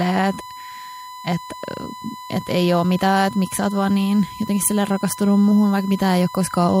silleen, että että et ei ole mitään, että miksi sä oot vaan niin jotenkin sille rakastunut muuhun, vaikka mitä ei ole koskaan